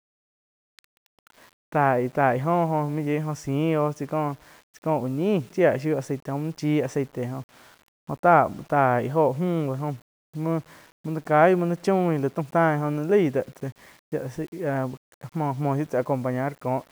tai-tai jó oh main yoih jóh main yoi ngo ziih oh chai cóh, tsai có uh ñihchia shiu aceite oh muo naih chíh aceite jo tái taí oho mju do jo muo nai cai muo ni choin la taum tai jo naih laih deh tzá muo-muo zhiu tzá acompañar